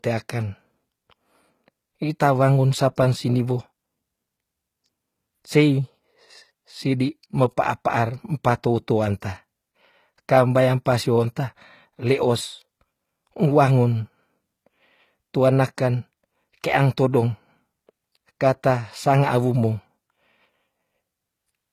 teaken, ita wangun sapan sini wo, sei sidi me pa a pa ar empatou tuanta kambayang pasi wonta le os uwangun tua naken keang todong kata sanga awu mo